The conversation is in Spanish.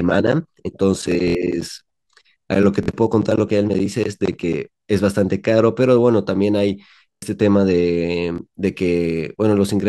alemana, entonces eh, lo que te puedo contar, lo que él me dice es de que es bastante caro, pero bueno, también hay este tema de, de que, bueno, los